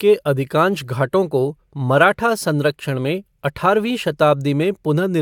के अधिकांश घाटों को मराठा संरक्षण में अठारहवीं शताब्दी में पुनर्निर्मित